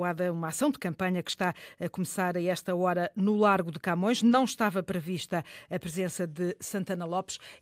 arruada, uma ação de campanha que está a começar a esta hora no Largo de Camões. Não estava prevista a presença de Santana Lopes,